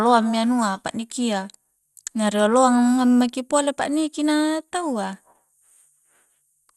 rioloang mi anua pa'nikia na rioloangngang maki pole pa'niki na taua